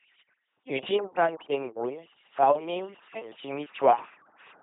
Eugene Tan Kheng Boon Gao Ning and Jimmy Chua